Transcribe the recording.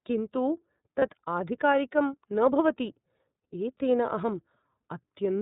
किन्तु तत् आधिकारिकं न भवति । एतेन अहम् अत्यन्तं